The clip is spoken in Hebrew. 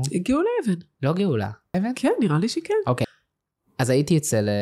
גאולה אבן. לא גאולה. אבן? כן, נראה לי שכן. אוקיי. אז הייתי אצל